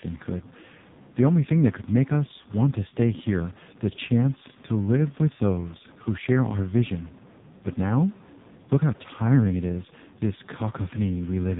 could. The only thing that could make us want to stay here, the chance to live with those who share our vision. But now, look how tiring it is, this cacophony we live